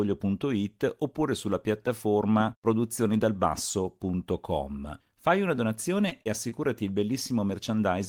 leradicidelorgoglio.it oppure sulla piattaforma produzionidalbasso.com. Fai una donazione e assicurati il bellissimo merchandising